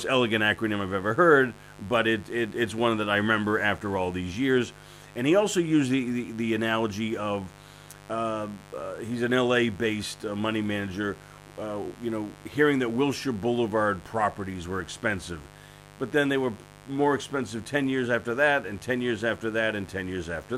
elegant acronym I've ever heard, but it, it it's one that I remember after all these years. And he also used the, the, the analogy of uh, uh, he's an LA based uh, money manager, uh, you know, hearing that Wilshire Boulevard properties were expensive, but then they were more expensive 10 years after that, and 10 years after that, and 10 years after